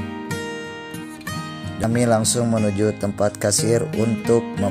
kami langsung menuju tempat kasir untuk